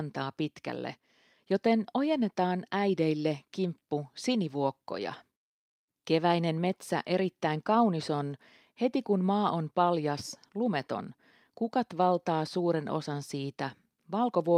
kantaa pitkälle. Joten ojennetaan äideille kimppu sinivuokkoja. Keväinen metsä erittäin kaunis on, heti kun maa on paljas, lumeton. Kukat valtaa suuren osan siitä Valkovuokot